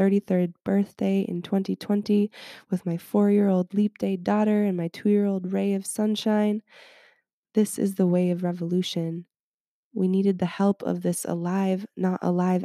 33rd birthday in 2020, with my four year old leap day daughter and my two year old ray of sunshine. This is the way of revolution. We needed the help of this alive, not alive